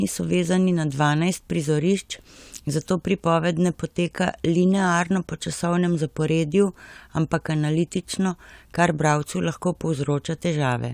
so vezani na dvanajst prizorišč, zato pripoved ne poteka linearno po časovnem zaporedju ampak analitično, kar bralcu lahko povzroča težave.